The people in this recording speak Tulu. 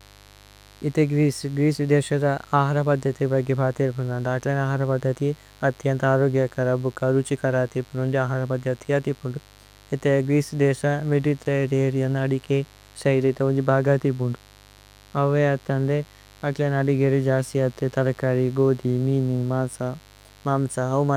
ഇഥേ ഗ്രീചേ, ഗ്രീചേ വിദേശ ദ ആഹര പദ്ധതി। ബഘി ഭാതിര് പുനന്ദ। അക്ലേന ആഹര പദ്ധതി। അതിയന്ത അരോഗ്യ കര ബുക ലുചി കര അതി പുനന്ദ। ആഹര പദ്ധതി അതി അതി പുനന്ദ ഇഥേ ഗ്രീചേ। വിദേശ മേദിതേര്രനേഅന് അദികേ ശൈലിത ഉന്ജി। ബഘ അതി പുനന്ദ അവേ അതന്ദേ അക്ലേന അദിഗേരേ। ജസ്തി അതി തര്കരി ഗോദി മീനേ മാസ മാമ്സ ഔ।